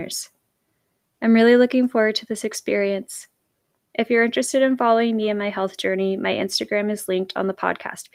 I'm really looking forward to this experience. If you're interested in following me and my health journey, my Instagram is linked on the podcast